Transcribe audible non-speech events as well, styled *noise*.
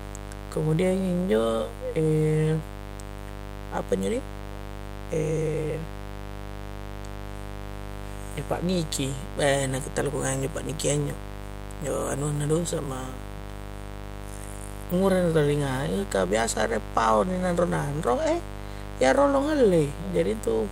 kemudian injo e' *hesitation* e' apa injo' dih e' e' pa'niki weh nakke' tala kungai' injo' pa'niki ya injo' injo nu anuanna do' samang *hesitation* ko ngura tala di ngai'i kah biasa rie' pao' ni nandro-nandro' e' e iya rolo allei' kah jadi intu'